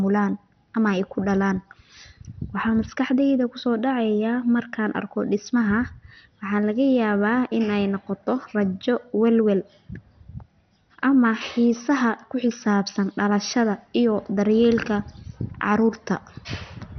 umulan, amah Aya kudalan waxa MasQaxdey kusodacaya marka arkoh dismaha waxalagayabah Ina noqotoh rajo walwel amah xisaha kuxisabsan dalshada iyo daryeelka caruurta.